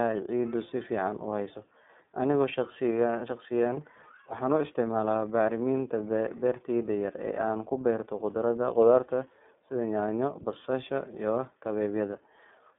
cidu sifican uhayso anigo shaqsigan waxan uu istacmala bacriminta berteyda ankuberto qudarta sidha nyanyo, basasha iyo kabebyada